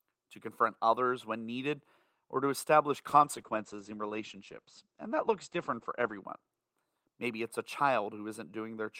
to confront others when needed, or to establish consequences in relationships. And that looks different for everyone. Maybe it's a child who isn't doing their